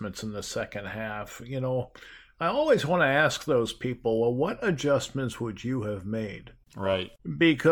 in the second half. You know, I always want to ask those people, well, what adjustments would you have made? Right.